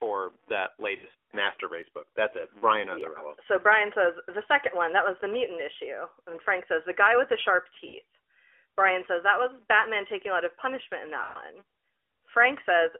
for that latest Master Race book. That's it, Brian Azzarello. Yeah. So Brian says the second one that was the mutant issue, and Frank says the guy with the sharp teeth. Brian says that was Batman taking a lot of punishment in that one. Frank says